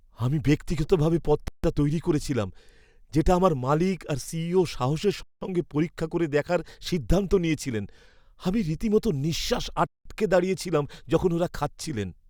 আমি ব্যক্তিগতভাবে পদটা তৈরি করেছিলাম, যেটা আমার মালিক আর সিইও সাহসের সঙ্গে পরীক্ষা করে দেখার সিদ্ধান্ত নিয়েছিলেন। আমি রীতিমতো নিঃশ্বাস আটকে দাঁড়িয়েছিলাম যখন ওঁরা খাচ্ছিলেন।